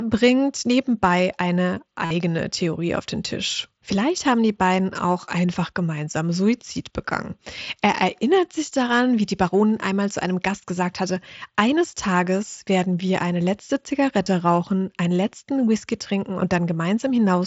bringt nebenbei eine eigene Theorie auf den Tisch. Vielleicht haben die beiden auch einfach gemeinsam Suizid begangen. Er erinnert sich daran, wie die Baronin einmal zu einem Gast gesagt hatte, eines Tages werden wir eine letzte Zigarette rauchen, einen letzten Whisky trinken und dann gemeinsam